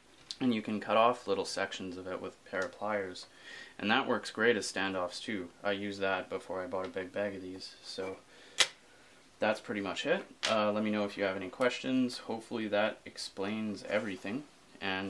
And you can cut off little sections of it with a pair of pliers. And that works great as standoffs too. I used that before I bought a big bag of these. So that's pretty much it. Uh, let me know if you have any questions. Hopefully that explains everything. And